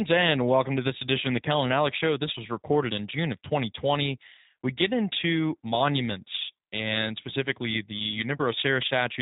and welcome to this edition of the Kellen and Alex Show. This was recorded in June of 2020. We get into monuments and specifically the Junipero Serra statue